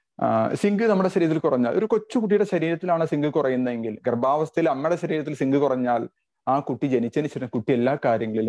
zinc നമ്മുടെ ശരീരത്തിൽ കുറഞ്ഞാൽ ഒരു കൊച്ചുകുട്ടിയുടെ ശരീരത്തിലാണ് സിങ്ക് കുറയുന്നതെങ്കിൽ ഗർഭാവസ്ഥയിൽ അമ്മയുടെ ശരീരത്തിൽ സിങ്ക് കുറഞ്ഞാൽ ആ കുട്ടി ജനിച്ചതിന് ശേഷം കുട്ടി എല്ലാ കാര്യങ്ങളിലും